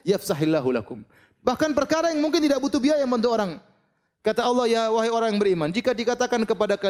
yafsahillahu lakum. Bahkan perkara yang mungkin tidak butuh biaya membantu orang. Kata Allah, ya wahai orang yang beriman, jika dikatakan kepada